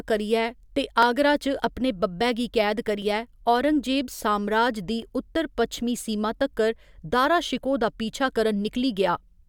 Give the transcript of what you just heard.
करियै, ते आगरा च अपने बब्बै गी कैद करियै, औरंगजेब सामराज दी उत्तर पच्छमी सीमा तक्कर दारा शिकोह दा पीछा करन निकली गेआ।